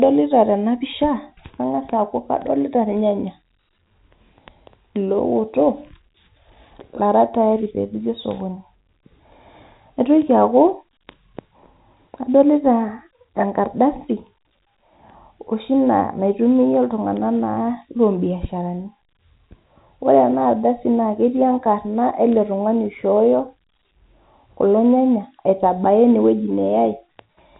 Kadolita tenapisha , kengas aaku kadolita irnyanya lootok lora tayari pepiki osokoni , naitoki aaku adolita enkaradasi naitumia naa iltunganak lombiasharani ,ore enardasi naa ketii enkarna naishooyo enkarna eletungani oishooyo kulo nyanya aitabaya enewueji neyay